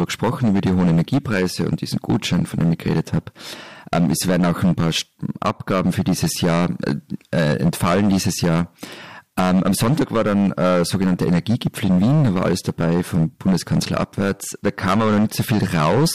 gesprochen, über die hohen Energiepreise und diesen Gutschein, von dem ich geredet habe. Ähm, es werden auch ein paar Abgaben für dieses Jahr äh, äh, entfallen dieses Jahr. Ähm, am Sonntag war dann äh, sogenannter Energiegipfel in Wien, da war alles dabei vom Bundeskanzler abwärts. Da kam aber noch nicht so viel raus